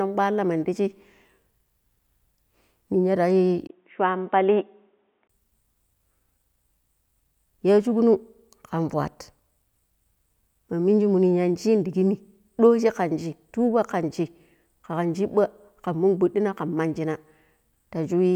kwalina mandi shee ninya ra sho am palli yashikunun kan fuat ma minji mun ninyan shi di kimi ɗoji kan shi tuba ka shi kagan sahiba kan mun gudina kan manjina ta shui